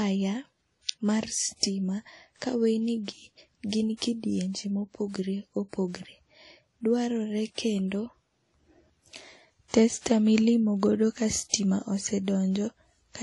waya mar stima ka weyni gi gin kidienje ma opogore opogore. Dwarore kendo tester ma ibilo ka stima osedonjo